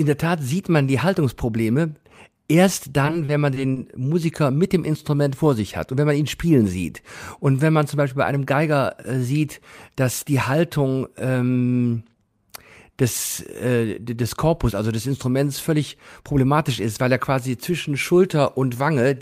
in der Tat sieht man die Haltungsprobleme erst dann, wenn man den Musiker mit dem Instrument vor sich hat und wenn man ihn spielen sieht. Und wenn man zum Beispiel bei einem Geiger äh, sieht, dass die Haltung ähm, des, äh, des Korpus, also des Instruments, völlig problematisch ist, weil er quasi zwischen Schulter und Wange